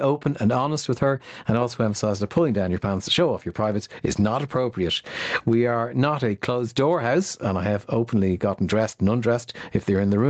open and honest with her and also emphasize that pulling down your pants to show off your privates is not appropriate. We are not a closed door house, and I have openly gotten dressed and undressed if there you're in the